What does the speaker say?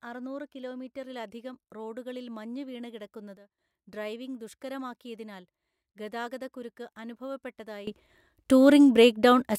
അറുനൂറു കിലോമീറ്ററിലധികം റോഡുകളിൽ മഞ്ഞ് വീണുകിടക്കുന്നത് ഡ്രൈവിംഗ് ദുഷ്കരമാക്കിയതിനാൽ ഗതാഗതക്കുരുക്ക് അനുഭവപ്പെട്ടതായി ടൂറിംഗ് ബ്രേക്ക്ഡൗൺ